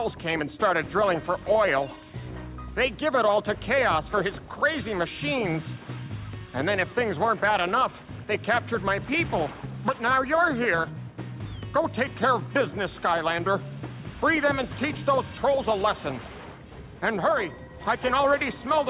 came and started drilling for oil. They give it all to Kaos for his crazy machines. And then if things weren't bad enough, they captured my people. But now you're here. Go take care of business, Skylander. Free them and teach those trolls a lesson. And hurry, I can already smell the